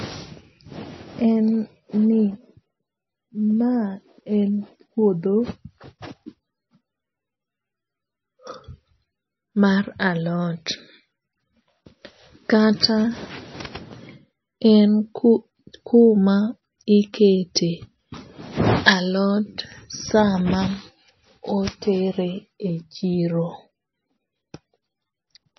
en ni ma en puodho mar alot. Kata en kuma ikete alot sama otere e chiro.